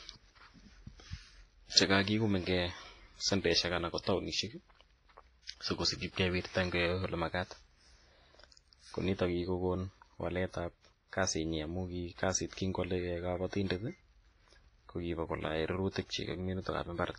che kakium eng' sandeshek anan ko taonishek si kopiit ip kewirta eng' ole makat. Ko nito ko ki kokon walet ap kasitnyi amu kingo ale kapatindet ko kolae rurutiik ak minutiik ap imbar